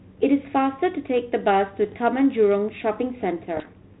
it is faster to take the bus to Taman Jurong Shopping Centre